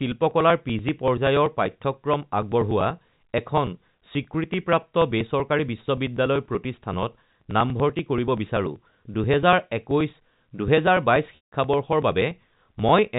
শিল্পকলাদৰ P G পৰ্যায়ৰ পাঠ্যক্ৰম আগবঢ়োৱা এখন স্বীকৃতিপ্ৰাপ্ত বেচৰকাৰী বিশ্ববিদ্যালয় প্ৰতিষ্ঠানত নামভৰ্তি কৰিব বিচাৰোঁ, দুহেজাৰ একৈছ দুহেজাৰ বাইছ শিক্ষাবৰ্ষৰ বাবে মই